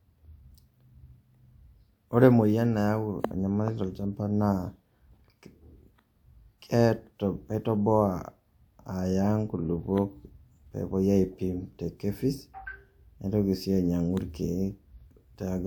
Ore emoyian nayau enyamali tolchamba naa kaitoboa aya nkulukon pee epuoi aipim te KEPHIS, naitoki sii ainyang'u irkeek te